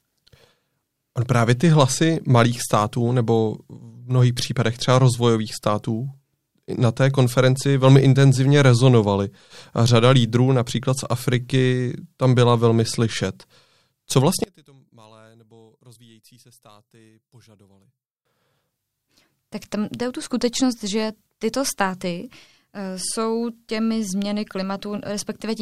On právě ty hlasy malých států nebo v mnohých případech třeba rozvojových států na té konferenci velmi intenzivně rezonovaly. A řada lídrů, například z Afriky, tam byla velmi slyšet. Co vlastně tyto malé nebo rozvíjející se státy požadovaly? Tak tam jde o tu skutečnost, že tyto státy eh, jsou těmi změny klimatu, respektive